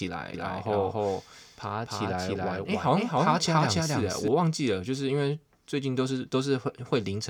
来，然后爬起来玩。哎，好像爬起来两次啊，我忘记了。就是因为最近都是都是会会凌晨